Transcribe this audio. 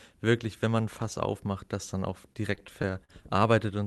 wirklich, wenn man ein Fass aufmacht, das dann auch direkt verarbeitet und